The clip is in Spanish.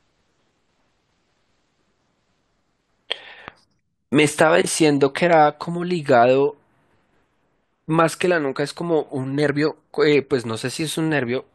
Me estaba diciendo que era como ligado, más que la nuca, es como un nervio, eh, pues no sé si es un nervio,